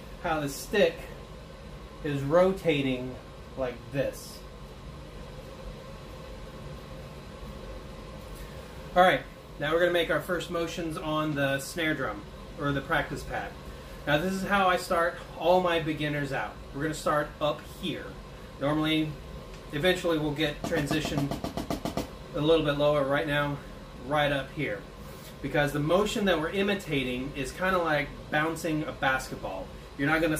how the stick is rotating like this. All right, now we're gonna make our first motions on the snare drum or the practice pad. Now this is how I start all my beginners out. We're gonna start up here. Normally, eventually we'll get transition a little bit lower right now, right up here. Because the motion that we're imitating is kind of like bouncing a basketball. You're not going to